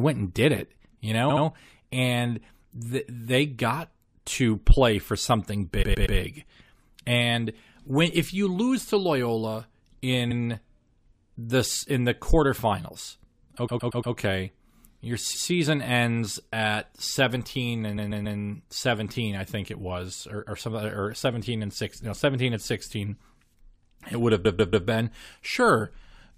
went and did it, you know? And th- they got to play for something big. And when if you lose to Loyola in this in the quarterfinals, okay, your season ends at 17 and 17 i think it was or, or something or 17 and 6 17 and 16 it would have been sure